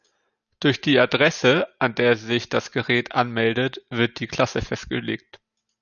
Durch die Adresse, an der sich das Gerät anmeldet, wird die Klasse festgelegt.